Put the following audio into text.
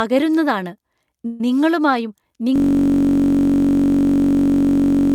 പകരുന്നതാണ്! നിങ്ങളുമായും